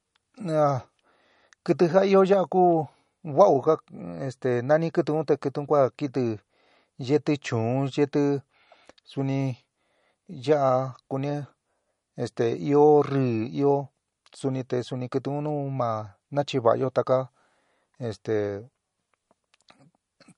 kɨtɨ ja ió yaá kú wauú ka nani kɨtɨ un te kɨtɨ un kua kɨtɨ yeétɨ chuún yeeti suni yaá kuni este, ió ríí, io suni te suni kɨtɨ un nu ma nachiva'ayo taka este